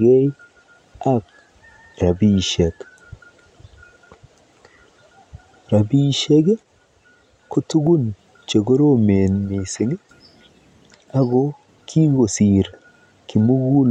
ak rapiishek. Rapiishek ko tukun chekoromen mising ako kikosiir kimugulmet.